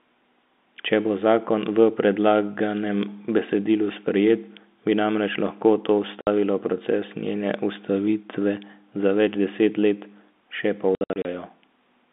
Če bo zakon v predlaganem besedilu sprejet, bi namreč lahko to ustavilo proces njene ustanovitve za več deset let, še poudarjajo.